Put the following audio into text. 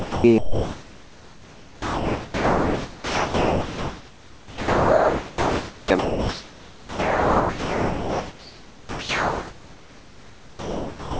nekeren bokiomis